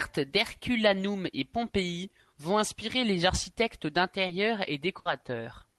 d'Herculanum et Pompéi vont inspirer les architectes d'intérieur et décorateurs.